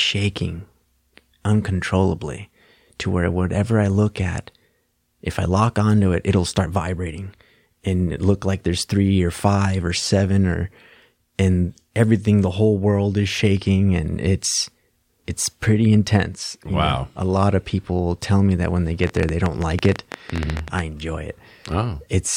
shaking uncontrollably to where whatever I look at, if I lock onto it, it'll start vibrating and look like there's three or five or seven or and everything the whole world is shaking and it's it's pretty intense. Wow. Know? A lot of people tell me that when they get there they don't like it. Mm-hmm. I enjoy it. Oh. It's